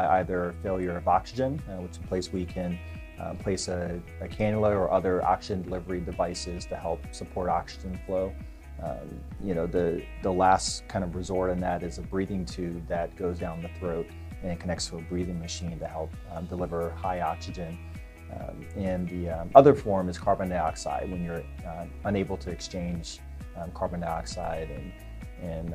by either failure of oxygen, uh, which is a place we can uh, place a, a, cannula or other oxygen delivery devices to help support oxygen flow. Um, you know, the, the last kind of resort in that is a breathing tube that goes down the throat and it connects to a breathing machine to help um, deliver high oxygen. Um, and the um, other form is carbon dioxide when you're uh, unable to exchange um, carbon dioxide and and